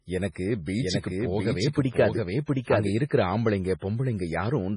எனக்கு பீச்சுக்கு போகவே பிடிக்காது. அங்க இருக்கற ஆம்பளைங்க பொம்பளைங்க யாரும்